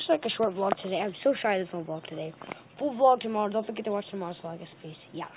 just like a short vlog today. I'm so sorry there's no vlog today. Full vlog tomorrow. Don't forget to watch tomorrow's vlog. I guess. Peace. Yeah.